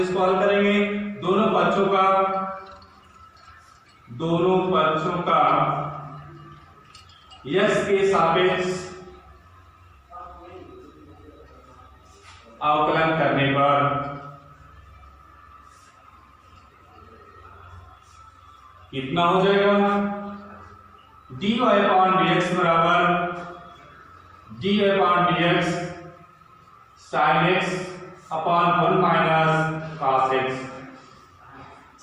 इसको हल करेंगे दोनों पक्षों का दोनों पक्षों का यस के सापेक्ष अवकलन करने पर कितना हो जाएगा d y upon d x बराबर d y upon d x sine x upon one minus cos x